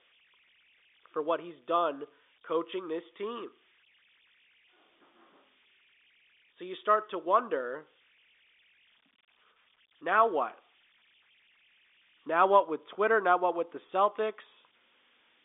for what he's done coaching this team. So you start to wonder now what? Now what with Twitter? Now what with the Celtics?